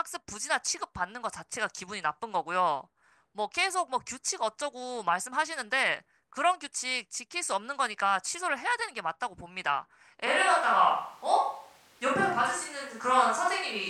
학습 부진아 취급받는 것 자체가 기분이 나쁜 거고요. 뭐 계속 뭐 규칙 어쩌고 말씀하시는데 그런 규칙 지킬 수 없는 거니까 취소를 해야 되는 게 맞다고 봅니다. 애를 갖다가 어? 옆에서 봐줄 수 있는 그런 선생님이